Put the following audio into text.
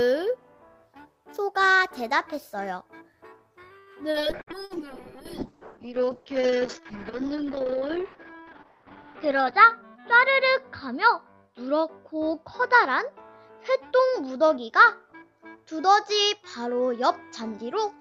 소가 대답했어요. 내 똥은 이렇게 생겼는걸. 그러자 짜르륵 하며 누렇고 커다란 회똥 무더기가 두더지 바로 옆 잔디로